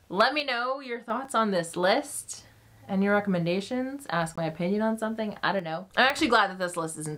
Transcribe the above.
Let me know your thoughts on this list. Any recommendations, ask my opinion on something. I don't know. I'm actually glad that this list isn't